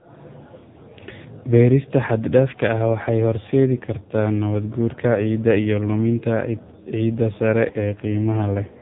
Beerista xad-dhaafka ah waxay horseedi kartaa nabaad-guurka ciidda iyo luminta ciidda sare ee qiimaha leh.